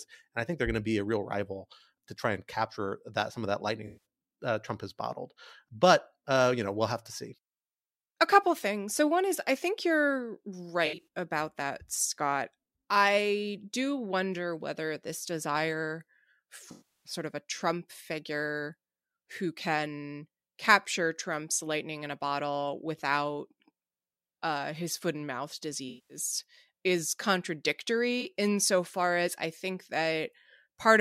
And I think they're going to be a real rival to try and capture that some of that lightning uh, Trump has bottled. But, uh, you know, we'll have to see. A couple things. So, one is I think you're right about that, Scott. I do wonder whether this desire for sort of a Trump figure who can capture Trump's lightning in a bottle without uh, his foot and mouth disease is contradictory insofar as I think that part